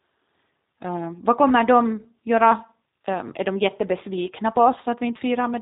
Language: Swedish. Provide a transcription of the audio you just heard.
Um, vad kommer de göra? Um, är de jättebesvikna på oss att vi inte firar med